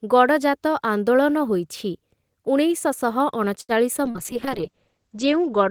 ଗଡ଼ଜାତ ଆନ୍ଦୋଳନ ହୋଇଛି । ଉଣେଇଶଶହ ଅଣଚାଳିଶ ମସିହାରେ ଯେଉଁ